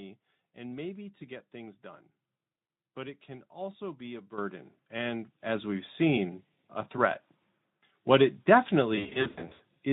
and maybe to get things done. But it can also be a burden, and, as we've seen, a threat. What it definitely isn't